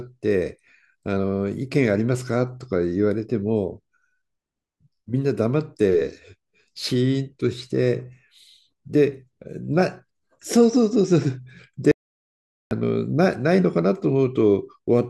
って、あの、意見ありますかとか言われても、みんな黙って、シーンとして、で、な、そうそうそうそう。で、の、な、ないのかなと思うと、終わっ